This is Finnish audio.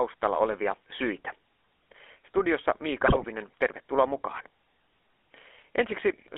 taustalla olevia syitä – Studiossa Miika Auvinen, tervetuloa mukaan. Ensiksi